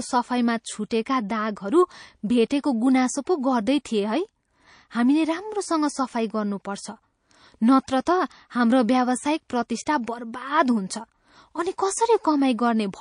सफाइमा छुटेका दागहरू भेटेको गुनासो पो गर्दै थिए है। हामीलेे राम्रोसँग सफाइ गर्नुपर्छ। नत्र त हाम्रो व्यावसायिक प्रतिष्ठा बर्बाद हुन्छ। अनि कसरी कमाइ गर्ने